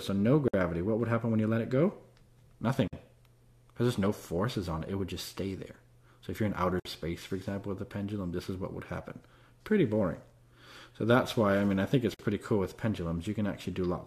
so no gravity? What would happen when you let it go? Nothing. Because there's no forces on it. It would just stay there. So if you're in outer space, for example, with a pendulum, this is what would happen. Pretty boring. So that's why, I mean, I think it's pretty cool with pendulums. You can actually do lots